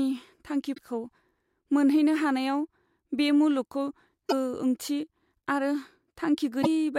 थांखिफोरखौ मोनहैनो हानायाव बे मुलुगखौ ओंथि आरो थांखि